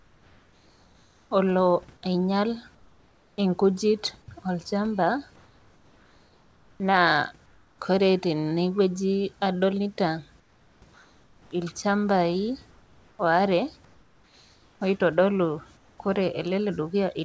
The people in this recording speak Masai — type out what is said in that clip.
oloo ainyial nkujit too olchamba naa ore tenewueji adolita ilchambai are oitodolu ore ele ledukuyu